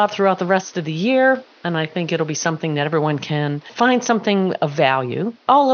out throughout the rest of the year. And I think it'll be something that everyone can find something of value. All